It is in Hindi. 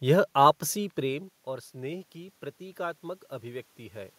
यह आपसी प्रेम और स्नेह की प्रतीकात्मक अभिव्यक्ति है।